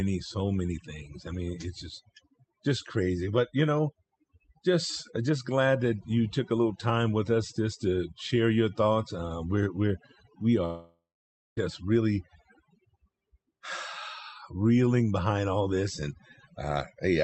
many so many things. I mean, it's just just crazy. But, you know, just just glad that you took a little time with us just to share your thoughts. Um we're we're we just really reeling behind all this and uh, hey,